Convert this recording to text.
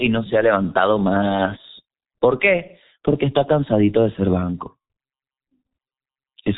y no se ha levantado más. ¿Por qué? Porque está cansadito de ser banco. Eso